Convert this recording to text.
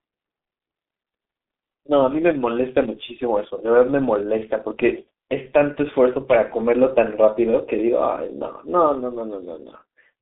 No, a mí me molesta muchísimo eso, de verdad me molesta porque es tanto esfuerzo para comerlo tan rápido que digo, ay, no, no, no, no, no, no, no.